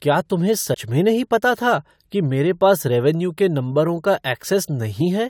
क्या तुम्हें सच में नहीं पता था कि मेरे पास रेवेन्यू के नंबरों का ऐक्सेस नहीं है?